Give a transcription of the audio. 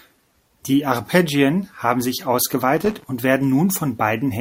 Die Arpeggien haben sich ausgeweitet und werden nun von beiden